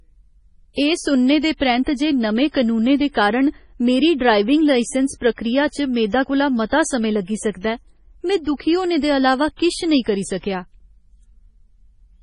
एह् सुनने दे परैंत्त जे नमें कनूनें दे कारण मेरी ड्राइविंग लाइसैंस प्रक्रिया च मेदा कोला मता समां लग्गी सकदा ऐ, में दुखी होने दे अलावा किश नेईं करी सकेआ।